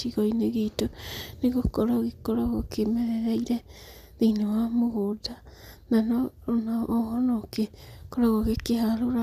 gĩcigo-inĩ gitũ, nĩgũkorwo gĩkoragwo kĩmerereire thĩ-inĩ wa mũgũnda, na no na oho nokĩkoragwo gĩkĩharũra